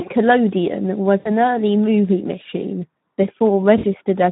"Nickelodeon" was an early movie machine before registered as